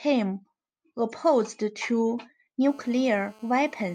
became opposed to nuclear weapons